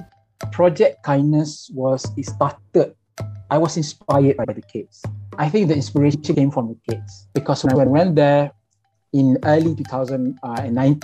Project Kindness was started. I was inspired by the kids. I think the inspiration came from the kids because when I went there in early 2019,